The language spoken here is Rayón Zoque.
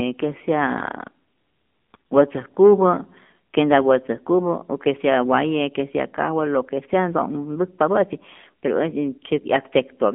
que sea wätzäjkupä, que nta wätzäjkupä o que sea waye, que sea kajwel, lo que sea nto'nhk päkpapätzi, pero ät y tzyäk yak tzektyopya'tzi,